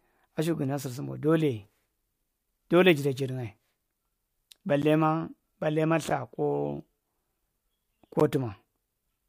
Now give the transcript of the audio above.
simkwa ɗole ja ɗa ja ɗ ɗingya ballema batlena ltha ko tumma.